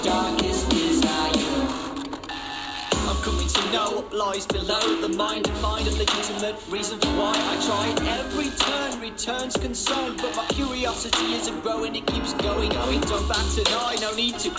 below the mind to find a legitimate reason for why I try. Every turn returns concern, but my curiosity isn't growing, it keeps going. Going done back to nine, no need to